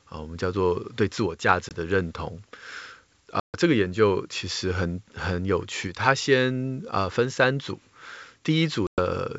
啊，我们叫做对自我价值的认同。啊，这个研究其实很很有趣。他先啊分三组，第一组的